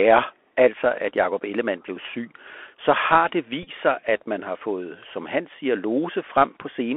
være, altså at Jakob Ellemann blev syg, så har det vist sig, at man har fået, som han siger, Lose frem på scenen